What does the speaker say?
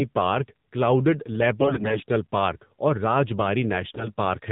park clouded leopard national park اور Raj Bari national park